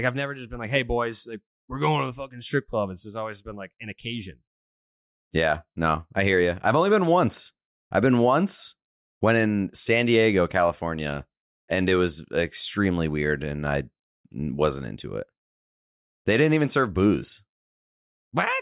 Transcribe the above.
I've never just been like, hey boys, like we're going to the fucking strip club. It's just always been like an occasion. Yeah, no, I hear you. I've only been once. I've been once when in San Diego, California, and it was extremely weird, and I wasn't into it. They didn't even serve booze. What?